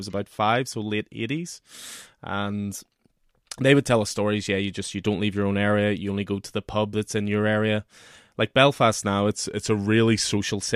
was about five, so late eighties, and they would tell us stories. Yeah, you just you don't leave your own area. You only go to the pub that's in your area. Like Belfast now, it's it's a really social